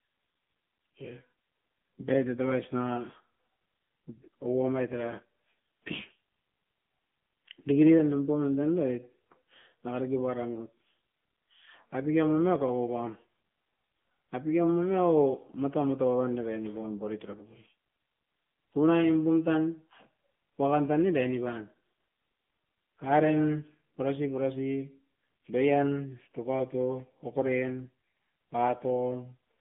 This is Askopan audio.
A-avai tutou rais nanga, owo mai tara diki diki dan nimpo mam tandaiet nanga reke i puara nibut. Aipike mumua toroguam, aipike munoa awo matong moto owan dare ni bonboret era bubu. Tunai imbum tan waran tan ne daini ba, karain pura si pura si, daian, tukuato, oporen, apo,